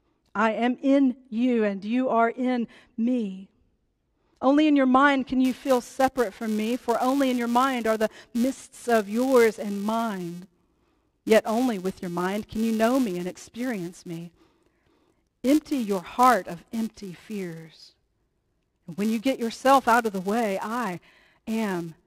I am in you and you are in me. Only in your mind can you feel separate from me, for only in your mind are the mists of yours and mine. Yet only with your mind can you know me and experience me. Empty your heart of empty fears. And when you get yourself out of the way, I am